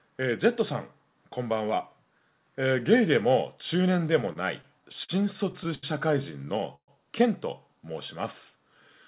えー、Z さんこんばんは、えー、ゲイでも中年でもない新卒社会人のケンと申します、